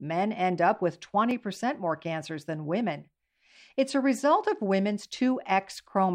men end up with 20% more cancers than women. It's a result of women's two X